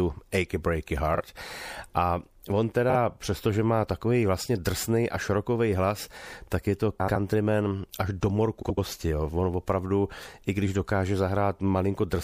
Ache Breaky Heart. A On teda, přestože má takový vlastně drsný a rokový hlas, tak je to countryman až do morku kosti. Jo. On opravdu, i když dokáže zahrát malinko